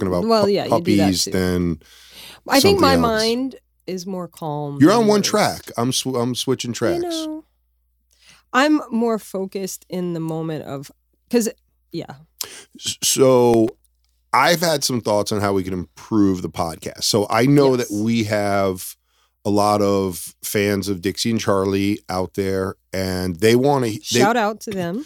about well, pu- yeah, puppies, then I think my else. mind is more calm. You're on yours. one track. I'm sw- I'm switching tracks. You know, I'm more focused in the moment of because yeah. So I've had some thoughts on how we can improve the podcast. So I know yes. that we have a lot of fans of Dixie and Charli out there and they want to shout out to them.